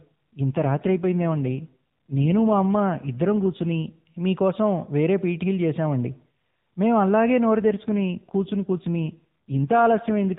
ఇంత రాత్రి అయిపోయిందేమండి నేను మా అమ్మ ఇద్దరం కూర్చుని మీకోసం వేరే పీటీలు చేశామండి మేము అలాగే నోరు తెరుచుకుని కూర్చుని కూర్చుని ఇంత ఆలస్యం